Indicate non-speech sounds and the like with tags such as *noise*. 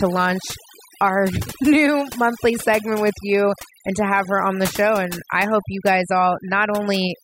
to launch our *laughs* new monthly segment with you and to have her on the show. And I hope you guys all not only